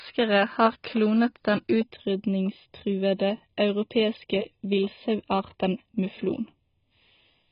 forskere har klonet den utrydningstruede europeiske villsauarten muflon.